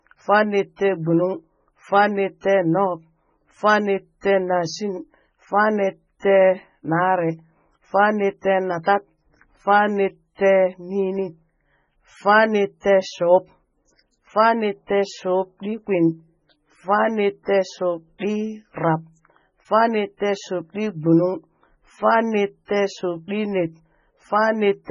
faanetteegbunung, faanetteenub, faanetteenashin, faanetteenare, faanetteenatat, faanetteeninit, faanetteeshub, faanetteeshubɗikwin, faanetteeshubɗirab, faanetteeshubɗigbunung, faanetteeshubɗinet,